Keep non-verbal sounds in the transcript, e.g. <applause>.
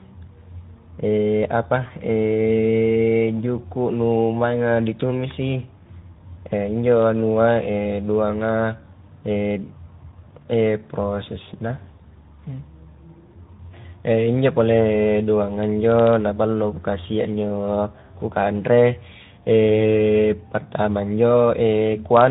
<hesitation> apa, <hesitation> juku nu mainga ditumisi, <hesitation> injo anua <hesitation> doanga, <hesitation> prosesna, <hesitation> injo pole doanga injo naballo kasia injo kukanre <hesitation> pertama injo, <hesitation> ku